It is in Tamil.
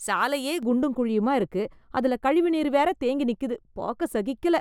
சாலையே குண்டும் குழியுமா இருக்கு, அதுல கழிவு நீர் வேற தேங்கி நிக்கிது, பாக்க சகிக்கல.